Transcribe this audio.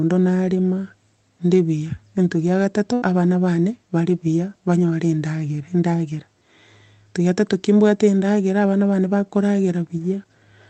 narema, ninde buya. Egento kia gatato, abana bane, bare buya banyore endagera, endagera. Egento kia gatato ki nibwate endagera abana bane bakoragera buya,